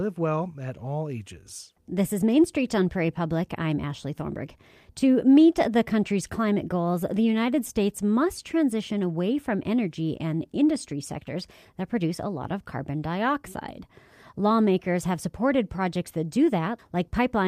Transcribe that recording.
live well at all ages. This is Main Street on Prairie Public. I'm Ashley Thornberg. To meet the country's climate goals, the United States must transition away from energy and industry sectors that produce a lot of carbon dioxide. Lawmakers have supported projects that do that, like pipelines